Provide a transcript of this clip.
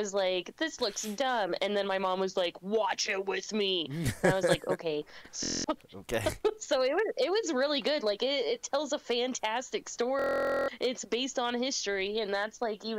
was like, this looks dumb, and then my mom was like, watch it with me. And I was like, okay, so, okay. So it was it was really good. Like it, it tells a fantastic story. It's based on history, and that's like even